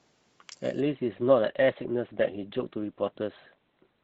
at least it's not an air sickness bag he joked to reporters